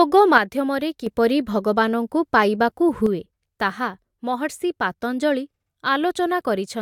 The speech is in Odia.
ଯୋଗ ମାଧ୍ୟମରେ, କିପରି ଭଗବାନଙ୍କୁ ପାଇବାକୁ ହୁଏ, ତାହା ମହର୍ଷି ପାତଞ୍ଜଳି ଆଲୋଚନା କରିଛନ୍ତି